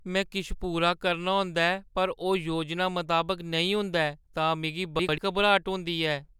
में किश पूरा करना होंदा ऐ पर ओह् योजना मताबक नेईं होंदा ऐ तां मिगी बड़ी घबराट होंदी ऐ।